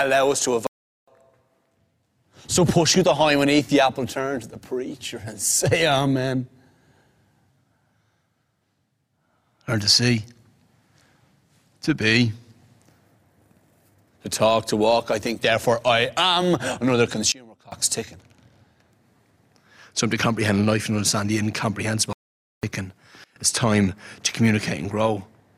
allow us to So push you the high and eat the apple, turn to the preacher and say amen. Or to see, to be. To talk, to walk. I think, therefore, I am another consumer clock's ticking. So to comprehend life and understand the incomprehensible ticking. It's time to communicate and grow.